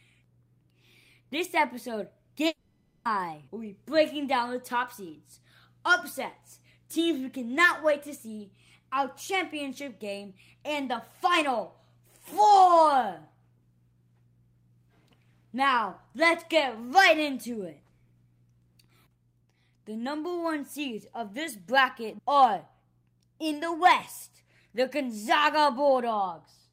This episode, Gabriel I will be breaking down the top seeds, upsets, teams we cannot wait to see, our championship game, and the final four. Now, let's get right into it. The number one seeds of this bracket are in the West, the Gonzaga Bulldogs.